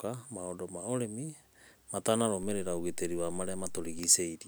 maũndũ wa ũrĩmi matararũmĩrĩra ũgitĩri wa marĩa matũrigicĩirie.